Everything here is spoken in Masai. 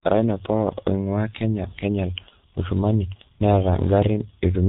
Rhino power oingua kenya kenyal mushumani neyiataa ngarin eitumia